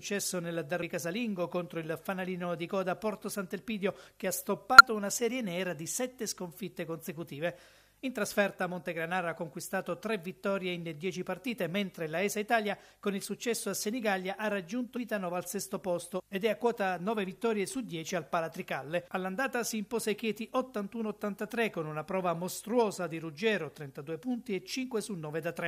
successo nel derby casalingo contro il fanalino di coda Porto Sant'Elpidio che ha stoppato una serie nera di sette sconfitte consecutive. In trasferta Montegranaro ha conquistato 3 vittorie in 10 partite, mentre la ESA Italia con il successo a Senigallia ha raggiunto Civitanova al sesto posto ed è a quota 9 vittorie su 10 al Palatricalle. All'andata si impose Chieti 81-83 con una prova mostruosa di Ruggero 32 punti e 5 su 9 da 3.